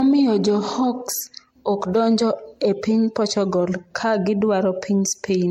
Gimomiyo jo hawks ok donjo e piny Portugal ka gidwaro piny Spain